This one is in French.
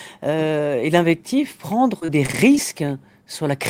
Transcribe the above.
et l'invectif, prendre des risques sur la